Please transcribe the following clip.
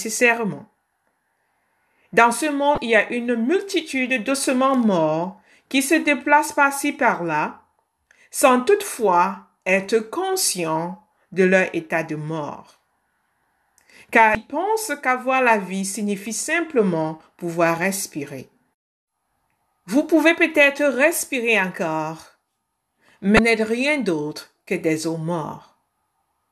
nécessairement. Dans ce monde, il y a une multitude d'ossements morts qui se déplacent par-ci par-là, sans toutefois être conscients de leur état de mort car ils pensent qu'avoir la vie signifie simplement pouvoir respirer. Vous pouvez peut-être respirer encore, mais n'êtes rien d'autre que des eaux morts.